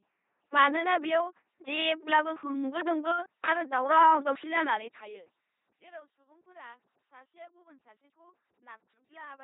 मानोना बेयाव जेब्लाबो होंगो दोंगो आरो दावराव दावसि जानानै थायो, जेराव सुबुंफोरा सासेया गुबुन सासेखौ नारथ्रोदलाबायो!